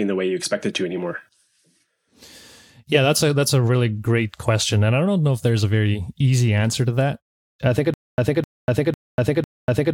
the way you expect it to anymore yeah that's a that's a really great question and i don't know if there's a very easy answer to that i think it